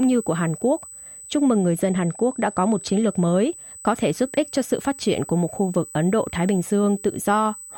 như của Hàn Quốc – chúc mừng người dân Hàn Quốc đã có một chiến lược mới, có thể giúp ích cho sự phát triển của một khu vực Ấn Độ-Thái Bình Dương tự do,